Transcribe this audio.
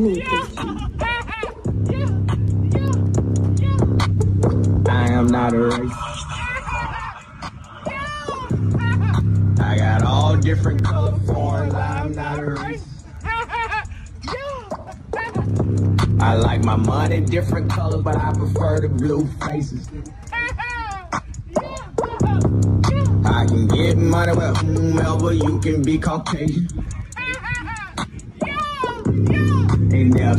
am not a racist. I got all different color forms. I'm not a racist. I like my money different color, but I prefer the blue faces. I can get money with whomever you can be Caucasian. And if